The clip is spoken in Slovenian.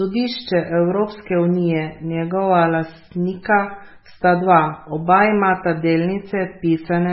Sodišče Evropske unije Njegova lastnika sta dva, oba imata delnice pisane